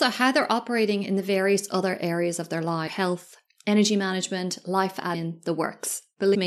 how they're operating in the various other areas of their lives, health, energy management, life admin, the works. Believe